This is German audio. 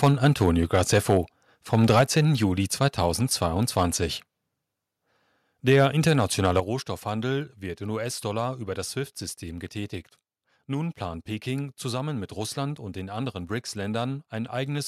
von Antonio Grazeffo vom 13. Juli 2022. Der internationale Rohstoffhandel wird in US-Dollar über das SWIFT-System getätigt. Nun plant Peking zusammen mit Russland und den anderen BRICS-Ländern ein eigenes